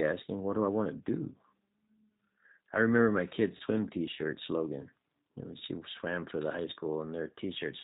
asking, what do I want to do? I remember my kids' swim t shirt slogan you know, she swam for the high school, and their T-shirt